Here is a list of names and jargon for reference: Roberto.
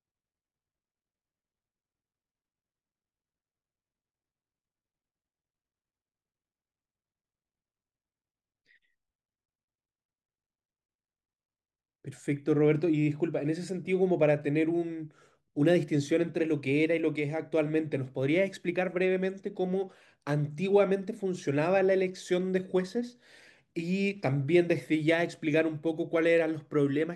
Perfecto, Roberto. Y disculpa, en ese sentido, como para tener un, una distinción entre lo que era y lo que es actualmente, ¿nos podrías explicar brevemente cómo antiguamente funcionaba la elección de jueces? Y también desde ya explicar un poco cuáles eran los problemas